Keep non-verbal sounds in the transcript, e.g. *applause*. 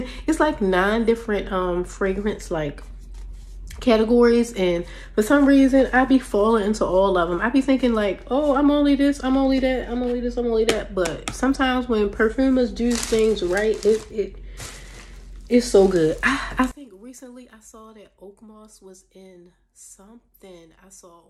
*laughs* it's like nine different um, fragrance like categories and for some reason I be falling into all of them. I be thinking like, oh, I'm only this, I'm only that, I'm only this, I'm only that. But sometimes when perfumers do things right, it it it's so good. I, I think recently I saw that oak moss was in something I saw